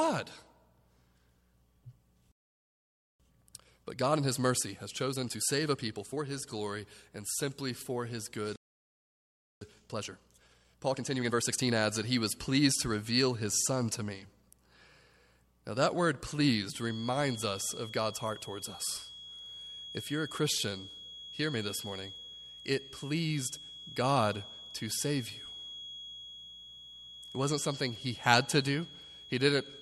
God. But God, in His mercy, has chosen to save a people for His glory and simply for His good pleasure. Paul, continuing in verse 16, adds that he was pleased to reveal his son to me. Now, that word pleased reminds us of God's heart towards us. If you're a Christian, hear me this morning. It pleased God to save you, it wasn't something he had to do, he didn't